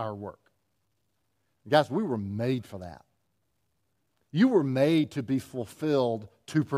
our work. Guys, we were made for that. You were made to be fulfilled to